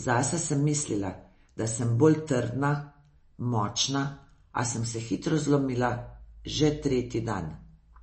Zase sem mislila, da sem bolj trdna, močna, a sem se hitro zlomila, že tretji dan.